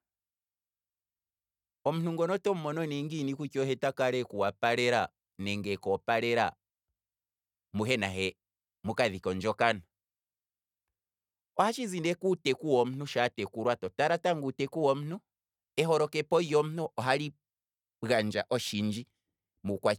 omuntu ngono otomu mono ne ngiini kutya oye takala eku opalela, muhe nahe muka dhike ondjokana, ohatshi zi ne kuuteku wontu, to tala shaa tekulwa, to tala tango uuteku womuntu, eholokepo lyomuntu ohali gandja otshindji muukwatya